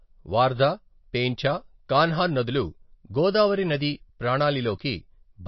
వార్ధా, పేంచ, కన్హాన్ నదులు గోదావరి నదీ ప్రాణాళిలోకి